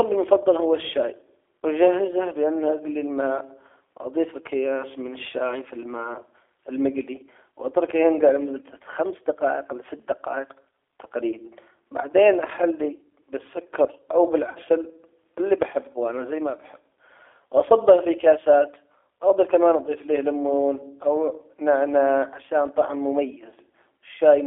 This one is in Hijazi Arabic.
المفضل هو الشاي اجهزه بان اجلي الماء اضيف أكياس من الشاي في الماء المجلي واتركه ينجع لمدة خمس دقائق لست دقائق تقريبًا بعدين احلي بالسكر او بالعسل اللي بحبه انا زي ما بحب وأصبه في كاسات وأجدر كمان أضيف ليه ليمون او نعناع عشان طعم مميز الشاي